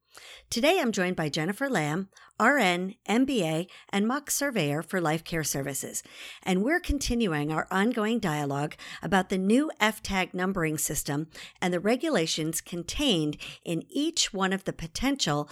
Today I'm joined by Jennifer Lamb, RN, MBA, and Mock Surveyor for Life Care Services, and we're continuing our ongoing dialogue about the new FTAG numbering system and the regulations contained in each one of the potential